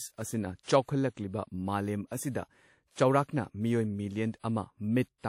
ꯑꯁꯤꯅ ꯆꯥꯎꯈꯠꯂꯛꯂꯤꯕ ꯃꯥꯂꯦꯝ ꯑꯁꯤꯗ ꯆꯥꯎꯔꯥꯛꯅ ꯃꯤꯑꯣꯏ ꯃꯤꯂꯤꯌꯟ ꯑꯃ ꯃꯤꯠ